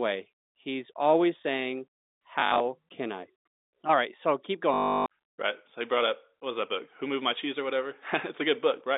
way. He's always saying, How can I? All right, so keep going. Right. So he brought up, what was that book? Who Moved My Cheese or whatever? it's a good book, right?